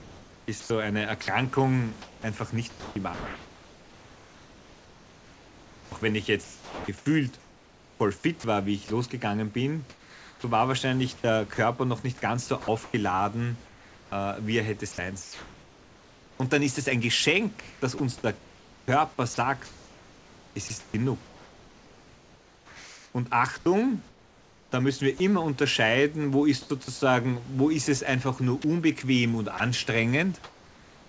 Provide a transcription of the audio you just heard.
ist so eine Erkrankung einfach nicht optimal. Auch wenn ich jetzt äh, gefühlt voll fit war, wie ich losgegangen bin, so war wahrscheinlich der Körper noch nicht ganz so aufgeladen, äh, wie er hätte sein sollen. Und dann ist es ein Geschenk, dass uns der Körper sagt, es ist genug. Und Achtung, da müssen wir immer unterscheiden, wo ist sozusagen, wo ist es einfach nur unbequem und anstrengend